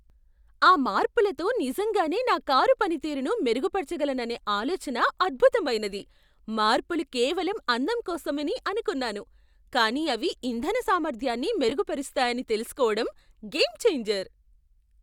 ఆ మార్పులతో నిజంగానే నా కారు పనితీరును మెరుగుపరచగలను అనే ఆలోచన అద్భుతమైనది. మార్పులు కేవలం అందం కోసమని అనుకున్నాను, కానీ అవి ఇంధన సామర్థ్యాన్ని మెరుగుపరుస్తాయని తెలుసుకోవడం గేమ్ ఛేంజర్.